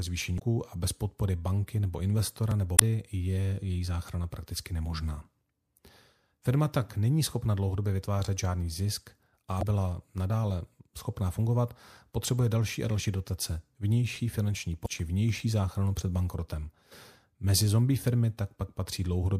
zvýšení úroku a bez podpory banky nebo investora nebo vlády je její záchrana prakticky nemožná. Firma tak není schopna dlouhodobě vytvářet žádný zisk a byla nadále schopná fungovat, potřebuje další a další dotace, vnější finanční či vnější záchranu před bankrotem. Mezi zombie firmy tak pak patří dlouhodobě